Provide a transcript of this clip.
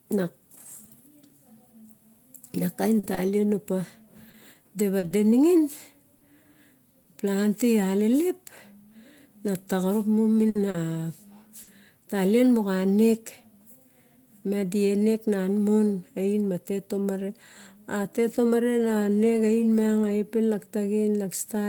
na kain talien opa di vade ningin planti a lelep, na taxonop muminin a talien moxaniek. Miang die nekna mon ein matet tomare a tet tomare na nek a ein miang a epa ren lok taxin,